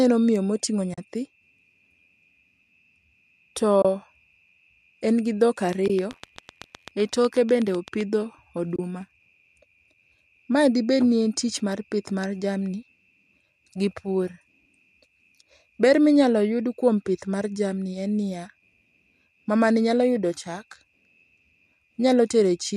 aneno miyo moting'o nyathi, to en gi dhok ariyo e toke bende opidho oduma. Mae dibedni en tich mar pith mar jamni gi pur. Ber minyalo yud kuom pith mar jamni en niya, mamani nyalo yudo chak, onyalo tero e chiro